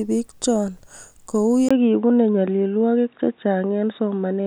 tibiik choe ko uu ye kibuntoe nyalilwokik che chang eng somanee